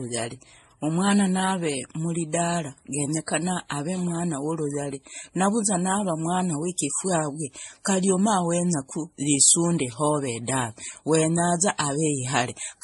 nuruyari. Mwana nave muridara genyekana ave mwana wuruyari, navuza nava mwana wikifuawi kari umawenyaku yisunde hove dave, wenyaza ave ihare,